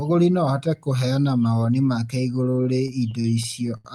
Mũgũri no ahote kũheana mawoni make igũrũ rĩ indo icio